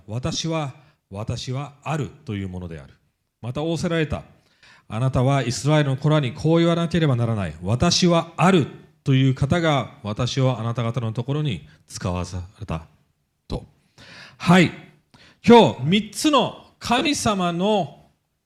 私は、私はあるというものである。また仰せられた。あなたはイスラエルの子らにこう言わなければならない。私はあるという方が私をあなた方のところに使わされた。はい今日3つの神様の